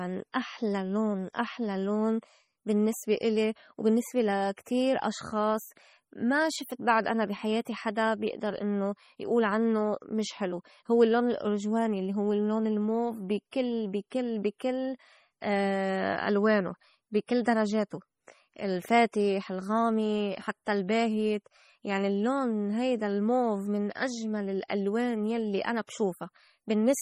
عن أحلى- لون- أحلى لون بالنّسبة إلي وبالنّسبة لا كتير أشخاص ما شفت بعد أنا بي حياتي حدا بيئدر إنّو يئول عنّو مش حلو هوّ اللّون الأرجواني الّي هوّ الّون الموف بي- كل- بي- كل- بي كل ألوانو، بي كل درجاتو، الفاتح، الغامئ، حتّى الباهت يعني اللّون هيدا الموف من أجمل الألوان يلّي أنا بشوفا بالنّسبة